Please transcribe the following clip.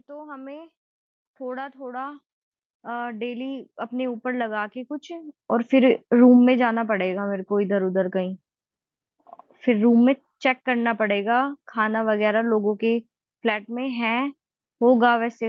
तो हमें थोड़ा थोड़ा डेली अपने ऊपर लगा के कुछ और फिर रूम में जाना पड़ेगा मेरे को इधर उधर कहीं फिर रूम में चेक करना पड़ेगा खाना वगैरह लोगों के फ्लैट में है होगा वैसे